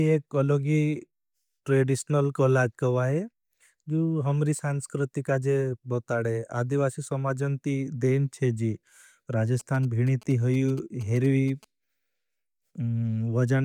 एक अलोगी ट्रेडिशनल कोलाग कोवाए। हमरी शांस्कृतिका जे बहुत आड़े, आदिवासी समाजन ती देन चेजी, राजस्थान भीनी ती हरूई वजानन